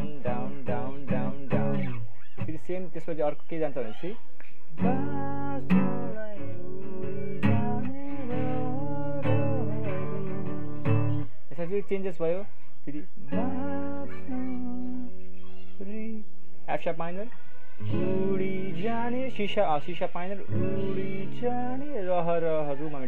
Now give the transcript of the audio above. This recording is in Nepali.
डाउन डाउन डाउन डाउन फेरि सेम त्यसपछि अर्को के जान्छ भनेपछि यसमा फेरि चेन्जेस भयो फेरि एफ साप जाने सिसा सिसा पाइन उडी जाने रह रहहरूमा